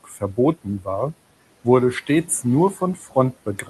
verboten war, wurde stets nur von Frontbegradigung